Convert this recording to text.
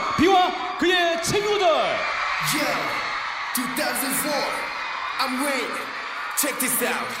비와 그의 친구들. Yeah, 2004, I'm Wayne. Check this out.